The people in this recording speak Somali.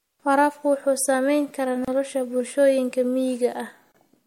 Waraabku wuxuu saamayn karaa nolosha bulshooyinka miyiga ah.